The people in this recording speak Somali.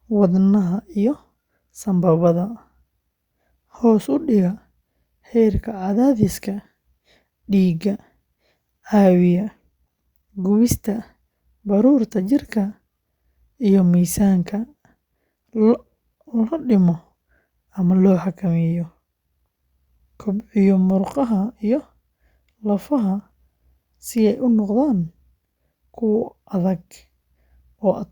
wadnaha iyo sambabada, hoos u dhiga heerka cadaadiska dhiigga, caawiya gubista baruurta jirka si miisaanka loo dhimo ama loo xakameeyo, kobciya murqaha iyo lafaha si ay u noqdaan kuwo adag oo